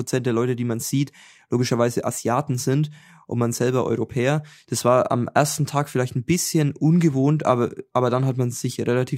Prozent der Leute, die man sieht, logischerweise Asiaten sind und man selber Europäer. Das war am ersten Tag vielleicht ein bisschen ungewohnt, aber, aber dann hat man sich relativ